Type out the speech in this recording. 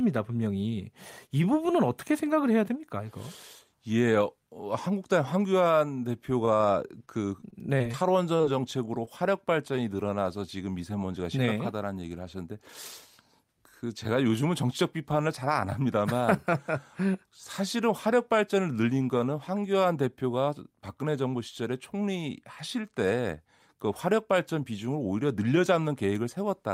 분명히 이 부분은 어떻게 생각을 해야 됩니까 이거? 예, 어, 한국당 황교안 대표가 그 네. 탈원전 정책으로 화력 발전이 늘어나서 지금 미세먼지가 네. 심각하다라는 네. 얘기를 하셨는데 그 제가 요즘은 정치적 비판을 잘 안 합니다만 사실은 화력 발전을 늘린 거는 황교안 대표가 박근혜 정부 시절에 총리 하실 때그 화력 발전 비중을 오히려 늘려잡는 계획을 세웠다가